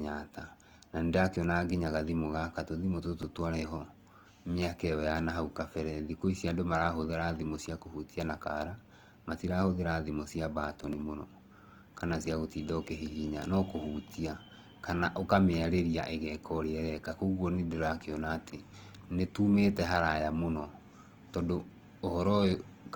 Kenyatta. Na ndĩrakĩona nginya gathimũ gaka, tũthimũ tũtũ twarĩ ho mĩaka ĩyo ya nahau kabere. Thikũ ici andũ marahũthĩra thimũ cia kũhutia na kaara. Matirahũthĩra thimũ cia mbatoni mũno, kana cia gũtinda ũkĩhihinya, no kũhutia. Kana ũkamĩarĩria ĩgeka ũrĩa ĩreka. Koguo nĩ ndĩrakĩona atĩ, nĩ tumite haraya mũno, tondũ ũhoro ũyũ,